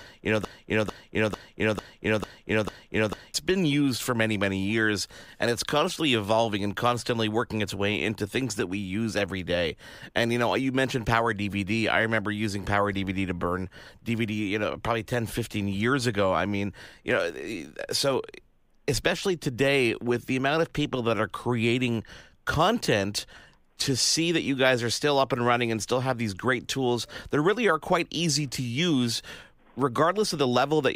it's been used for many many years and it's constantly evolving and constantly working its way into things that we use every day. And you know, you mentioned PowerDVD. I remember using PowerDVD to burn DVD, you know, probably 10 15 years ago. I mean, you know, so especially today with the amount of people that are creating content to see that you guys are still up and running and still have these great tools that really are quite easy to use regardless of the level that